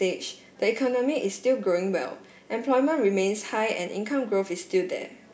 stage the economy is still growing well employment remains high and income growth is still there